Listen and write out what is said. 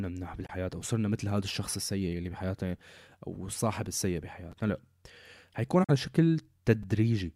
لنا مناح بالحياه او صرنا مثل هذا الشخص السيء اللي بحياتنا او الصاحب السيء بحياتنا لا حيكون على شكل تدريجي